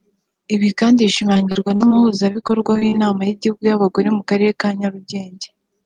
Ibi kandi bishimangirwa n’umuhuzabikorwa w’Inama y’Igihugu y’Abagore mu Karere ka Nyurugenge